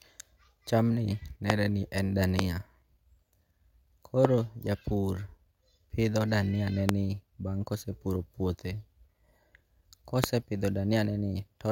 Chamni nere ni en dania. Koro japur pidho dania ne ni bang' kosepuro puothe. Kosepidho dania nen ni